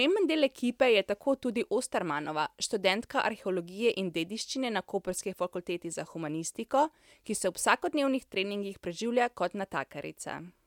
Pomemben del ekipe je tako tudi Ostermanova, študentka arheologije in dediščine na koprski Fakulteti za humanistiko, ki se ob vsakodnevnih treningih preživlja kot natakarica.